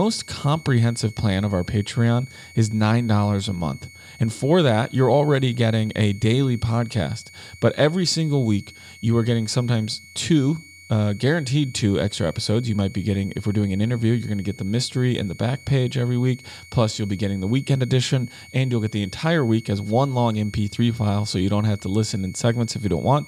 most comprehensive plan of our patreon is $9 a month and for that you're already getting a daily podcast but every single week you are getting sometimes two uh, guaranteed two extra episodes. You might be getting, if we're doing an interview, you're going to get the mystery and the back page every week. Plus, you'll be getting the weekend edition, and you'll get the entire week as one long MP3 file, so you don't have to listen in segments if you don't want